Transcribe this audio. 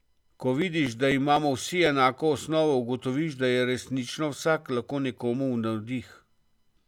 Ko vidiš, da imamo vsi enako osnovo, ugotoviš, da je resnično vsak lahko nekomu v navdih.